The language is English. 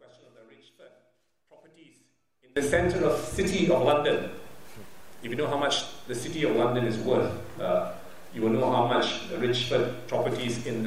the center of city of London. If you know how much the city of London is worth, uh, you will know how much the Ridgeford properties in